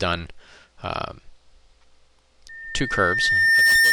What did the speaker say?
done um, two curves. I've split